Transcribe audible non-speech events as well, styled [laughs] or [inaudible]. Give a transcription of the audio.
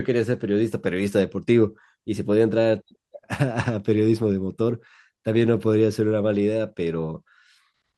quería ser periodista, periodista deportivo, y si podía entrar [laughs] a periodismo de motor, también no podría ser una mala idea, pero,